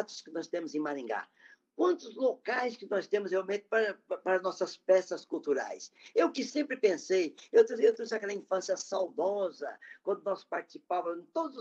que nós temos em Maringá? Quantos locais que nós temos realmente para, para nossas peças culturais? Eu que sempre pensei, eu trouxe, eu trouxe aquela infância saudosa, quando nós participávamos em todos